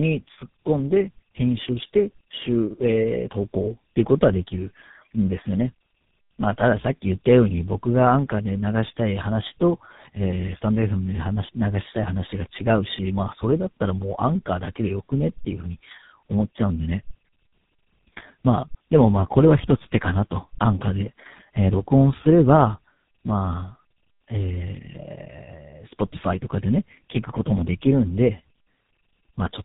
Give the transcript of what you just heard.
に突っ込んで編集して週、えー、投稿っていうことはできるんですよね。まあ、たださっき言ったように、僕がアンカーで流したい話と、えー、スタンド FM で話流したい話が違うし、まあ、それだったらもうアンカーだけでよくねっていうふうに思っちゃうんでね。まあ、でもまあ、これは一つ手かなと。アンカーで、えー、録音すれば、まあ、えー、Spotify とかでね、聞くこともできるんで、まあちょ